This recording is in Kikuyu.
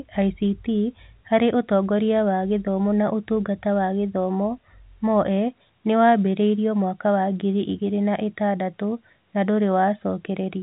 (ICT), harĩ ũtongoria wa gĩthomo na Ũtungata wa Gĩthomo (MoE) nĩ wambĩrĩirio mwaka wa ngiri igĩrĩ na ĩtandatũ na ndũrĩ wacokererio.